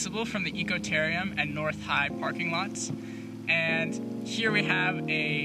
from the Ecotarium and North High parking lots. And here we have a